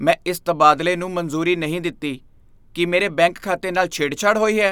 ਮੈਂ ਇਸ ਤਬਾਦਲੇ ਨੂੰ ਮਨਜ਼ੂਰੀ ਨਹੀਂ ਦਿੱਤੀ। ਕੀ ਮੇਰੇ ਬੈਂਕ ਖਾਤੇ ਨਾਲ ਛੇੜਛਾੜ ਹੋਈ ਹੈ?